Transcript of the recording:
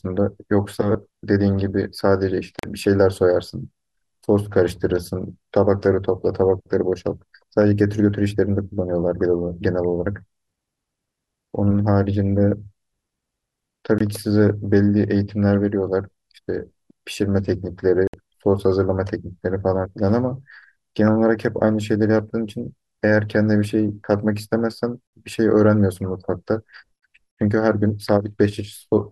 aslında. Yoksa dediğin gibi sadece işte bir şeyler soyarsın, toz karıştırırsın, tabakları topla, tabakları boşalt. Sadece getir götür işlerinde kullanıyorlar genel olarak. Genel olarak. Onun haricinde Tabii ki size belli eğitimler veriyorlar. İşte pişirme teknikleri, sos hazırlama teknikleri falan filan ama genel olarak hep aynı şeyleri yaptığın için eğer kendine bir şey katmak istemezsen bir şey öğrenmiyorsun mutfakta. Çünkü her gün sabit 5 çeşit so-